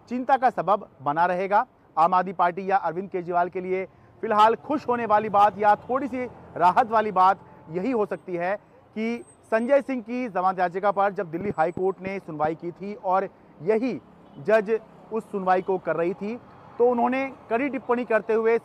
चिंता का सबब बना रहेगा आम आदमी पार्टी या अरविंद केजरीवाल के लिए फिलहाल खुश होने वाली बात या थोड़ी सी राहत वाली बात यही हो सकती है कि संजय सिंह की जमानत याचिका पर जब दिल्ली हाई कोर्ट ने सुनवाई की थी और यही जज उस सुनवाई को कर रही थी तो उन्होंने कड़ी टिप्पणी करते हुए